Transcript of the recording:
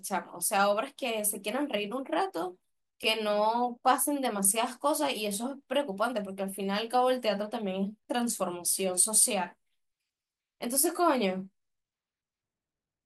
chamo. O sea, obras que se quieran reír un rato, que no pasen demasiadas cosas. Y eso es preocupante, porque al final y al cabo el teatro también es transformación social. Entonces, coño.